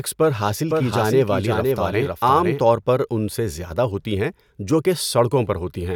پر حاصل کی جانے والی رفتاریں عام طور پر ان سے زیادہ ہوتی ہیں جو کہ سڑکوں پر ہوتی ہیں۔